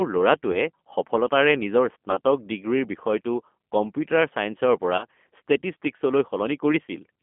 মোৰ ল’ৰাটোৱে সফলতাৰে নিজৰ স্নাতক ডিগ্ৰীৰ বিষয়টো কম্পিউটাৰ ছায়েন্সৰ পৰা ষ্টেটিষ্টিক্সলৈ সলনি কৰিছিল